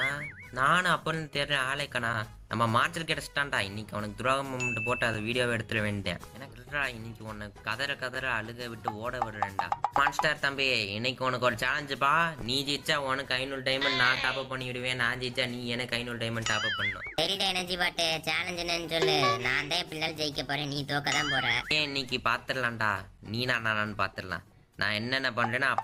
நானும் அப்போன்னு தேடுற ஆளே காணா நம்ம மான்சல் கிடச்சிட்டான்டா இன்னைக்கு அவனுக்கு துரோகம் மூமெண்ட்டு போட்டு அதை வீடியோவை எடுத்துட வேண்டியேன் எனக்காடா இருடா இன்னைக்கு உனக்கு கதற கதற அழுக விட்டு ஓட விடுறேன்டா மான்ஸ்டர் தம்பி இன்னைக்கு உனக்கு ஒரு சேலஞ்சுப்பா நீ ஜிச்சா உனக்கு ஐநூறு டைமண்ட் நான் டாப் அப் பண்ணி விடுவேன் நான் ஜிச்சா நீ எனக்கு ஐநூறு டைமண்ட் டாப் அப் பண்ணும் சரிடா எனர்ஜி பாட்டு சொல்லு நான் தான் எப்படினாலும் ஜெயிக்க போறேன் நீ தோக்க தான் போற ஏன் இன்னைக்கு பாத்துடலாம்டா நீ நான் நானான்னு பாத்துடலாம் நான் என்னென்ன பண்ணுறேன்னா